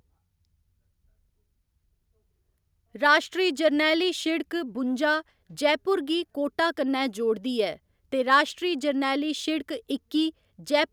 राश्ट्री जरनैली सिड़क बुंजा जयपुर गी कोटा कन्नै जोड़दी ऐ ते राश्ट्री जरनैली सिड़क इक्की जयपुर